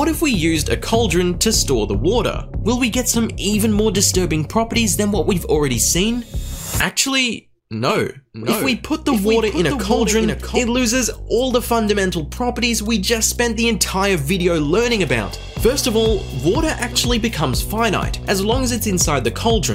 if we used a cauldron to store the water? Will we get some even more disturbing properties than what we've already seen? Actually, no. If we put the water in a cauldron, it loses all the fundamental properties we just spent the entire video learning about. First of all, water actually becomes finite, as long as it's inside the cauldron.